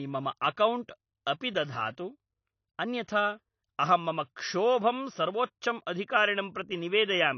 मम अकौण्ट् अपिदधातु, अन्यथा अहं मम क्षोभं सर्वोच्चं अधिकारिणं प्रति निवेदयामि।